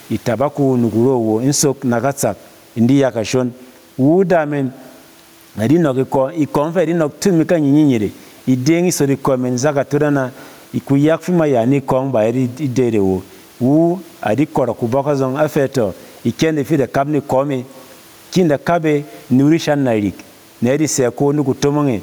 itabak wu ni kuro wo, in sok na katsak in di ya kashon. Iwu ada min, adi nↄk ikↄ, kↄↄng fɛ adi nↄk tun imi kanyinyit e, ide ↄng isot ikↄ min sak aatut ana. Kuyak fi ama ya ni kↄↄng ba iyet idet e wo. Iwu adi kↄrↄk kubↄk azↄng a fɛ tↄ ikyɛng de fi da kap ni kↄ me. Ki in da kap e, ni iwu di shan narik, nɛ adi sɛ ko ni kutomong e.